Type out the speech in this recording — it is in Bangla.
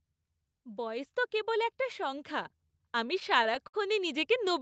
বয়স তো কেবল একটা সংখ্যা। আমি সারাক্ষণই নিজেকে নবীন মনে